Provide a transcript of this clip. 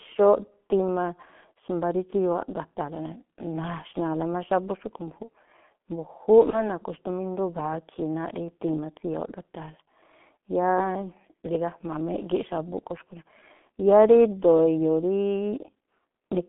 xóóꞌ tima smba rí tsíyoo áꞌgata̱a̱la rá, na̱xna̱a̱la má xábú xúꞌkhui̱ mbu̱júúꞌ. Mbu̱júúꞌ na̱khu̱xtúmíndú gakhi̱i̱ náa̱ꞌ rí tima tsíyoo áꞌgata̱a̱la. Yáá rigajma̱ má e̱ꞌgíꞌ xábú a̱ꞌkhui̱ xkui̱ rá. Yáá rído̱o̱ e̱yo̱o̱ rí